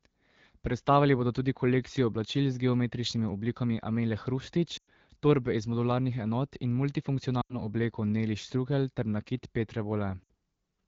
Predstavili bodo tudi kolekcijo oblačil z geometričnimi oblikami Amile Hrustić, torbe iz modularnih enot in multifunkcionalno obleko Neli Štrukelj ter nakit Petre Bole.